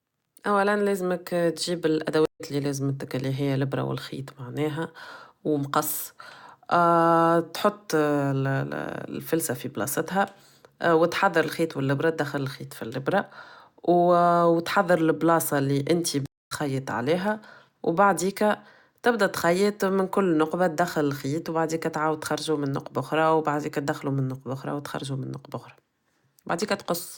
اولا لازمك تجيب الادوات اللي لازمتك اللي هي البرة و الخيط معناها و مقص تحب الفلسة في بلاصتها و تحضر الخيط و الابرة تحط الخيط فالبرة و تحضر البلاصة اللي انت باش تخيط عليها و بعديك تبدا تخيط من كل نقبة دخل الخيط و تعاود تخرجو من نقبة اخرى و بعديك دخلو من نقبة اخرى وتخرجو من نقبة اخرى بعديكا تقص